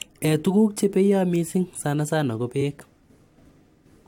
Eeeh tuguk che peya missing, sanasana ko peek